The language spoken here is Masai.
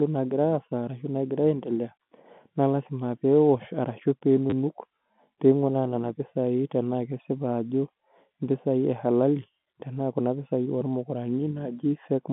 nagira aasa ashu loyiolo nagira aiendelea naa, lasima peewosh ashu pee enunuk pinguraa nena pisai tenaa kesipa ajo impisai eh halali tenaa kuna pisai ormukurani fake